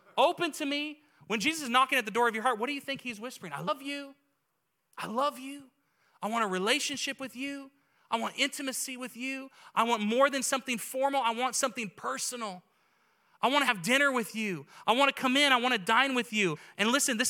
Open to me. When Jesus is knocking at the door of your heart, what do you think he's whispering? I love you. I love you. I want a relationship with you. I want intimacy with you. I want more than something formal, I want something personal. I want to have dinner with you. I want to come in. I want to dine with you. And listen, this